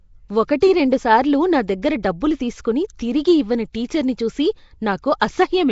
ఒకటిరెండు సార్లు నా దగ్గర డబ్బులు తీసుకుని తిరిగి ఇవ్వని టీచర్ని చూసి నాకు అసహ్యమేసింది.